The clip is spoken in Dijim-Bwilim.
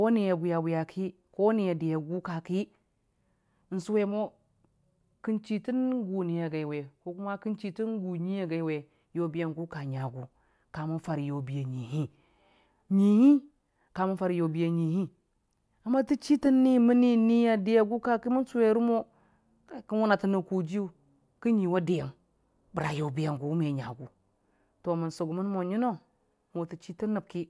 Ko ni bwiya bwiya ki ko ni a diya gʊka ki kin sʊwe mo kən chi tən gu ni a gaiwe ko kən chi tən gu ngui a gaiwe yobiyangu ka ngagʊ kamən fare yobi a ngui higʊ ngui hi kamən fare yobi a ngui hi amm lə chi tʊn ni məni nihi a duya guka ki kən chi mən sʊwe rəmo kən wʊna təna kojiyʊ kə nguiwa niyəng bəra yobi yangu me ngagu to mən sugumən mo ngəno mo tə chi tən nəb ki